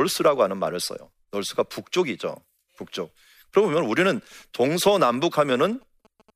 놀스라고 하는 말을 써요. 놀스가 북쪽이죠. 북쪽. 그러고 보면 우리는 동서남북 하면은